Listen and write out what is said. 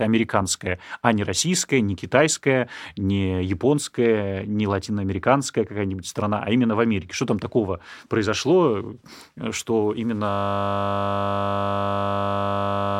американская, а не российская, не китайская, не японская, не латиноамериканская какая-нибудь страна, а именно в Америке. Что там такого произошло, э, что именно